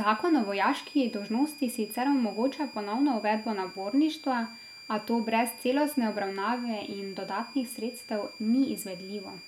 Zakon o vojaški dolžnosti sicer omogoča ponovno uvedbo naborništva, a to brez celostne obravnave in dodatnih sredstev ni izvedljivo.